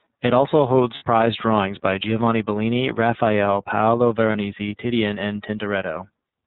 It also holds prized drawings by Giovanni Bellini, Raphael, Paolo Veronese, Titian, and Tintoretto.